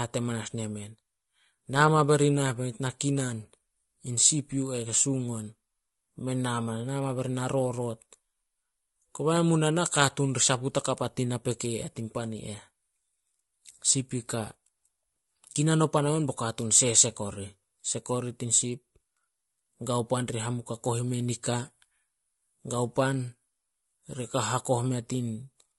hate manas nemen, "Na ma nah be nit na kinan. In sip yu eh sung on, na ma narorot. Koba men mu na nah, katuun ri saput hakap a tin na peke. Sip i ka, kinan o pan omen bao katuun sesek orih, sek orih tin sip. Gao pan ri hamuk hakoh i mein nika, gao pan ri hakoh mea tin,